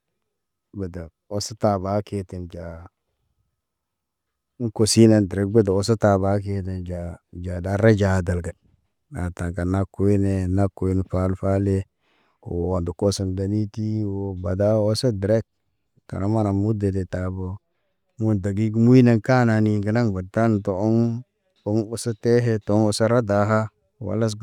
Bəde ɔs taaba keten ja, kosi nen drek bed ɔs tabaa ke, yeden ja, ja dare ja delke. Na ta ga na kuyne, na kuy fal- fale, o a̰de kosen danit. Ki o bada ɔse drek kana mude de tabo, mu dagig muyne kana ni genaŋ tan tə, ɔŋ oso te. Te he tɔŋ os ra daha, walas ke